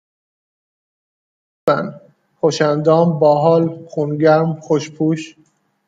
اسبن، خوش اندام، با حال، خون گرم، خوش پوش